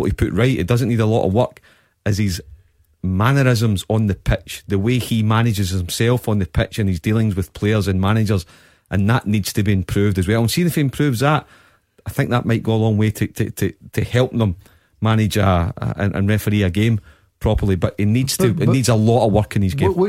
to put right. It doesn't need a lot of work, is his mannerisms on the pitch, the way he manages himself on the pitch and his dealings with players and managers. And that needs to be improved as well. And seeing if he improves that, I think that might go a long way to, to, to, to help them manage a, a, and referee a game properly. But it needs to. But, it needs a lot of work in his game. what's